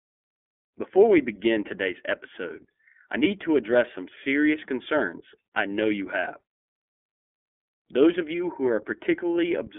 Before we begin today's episode, I need to address some serious concerns I know you have. Those of you who are particularly